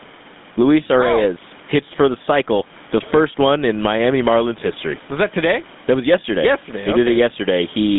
Luis Arraez oh. hits for the cycle, the first one in Miami Marlins history. Was that today? That was yesterday. Yesterday. He okay. did it yesterday. He